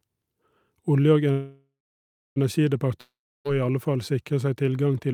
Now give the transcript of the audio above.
Olje- og energidepartementet må i alle fall sikre seg tilgang